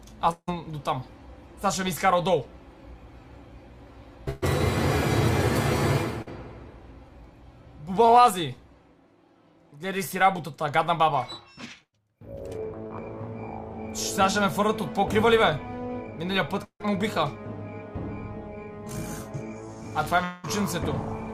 Аз съм до там. Сега ще ми изкара отдолу. Бубалази! Гледай си работата, гадна баба че сега ще ме фърват от покрива ли бе? Миналия път ме убиха? А това е кученцето.